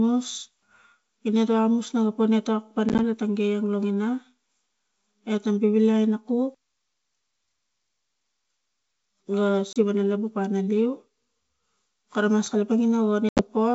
akamus ina etok akamus naka po etok pana na tang ge long longina e kam bivilai ina kuk, lo siva lo nanu panaleu kara mas kalapang ina voni ta pok